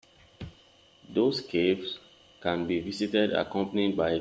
Those caves can be visited accompanied by a